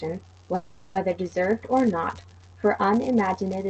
whether deserved or not, for unimaginative